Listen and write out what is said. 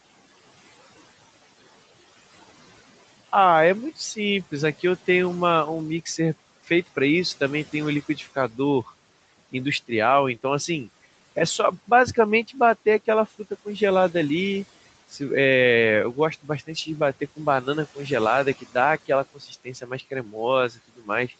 Ah, é muito simples. Aqui eu tenho uma, um mixer feito para isso. Também tem um liquidificador. industrial. Então, assim, é só basicamente bater aquela fruta congelada ali. Se- é, eu gosto bastante de bater com banana congelada, que dá aquela consistência mais cremosa e tudo mais.